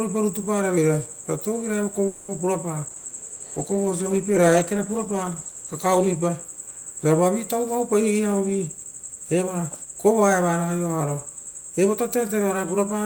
riipa rutu paravera, ura touvira evo koro purapa vokovo oisio sia uvupai ra eakera purapa kakae raguipa ra roavi tauva oupave igei auovi, era kovoa eva ragai varo. Evo tateatero oara urapaveira